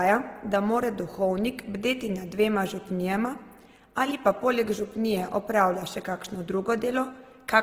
da mora duhovnik bdeti nad dvema župnijama, ali pa poleg župnije opravlja še kakšno drugo delo,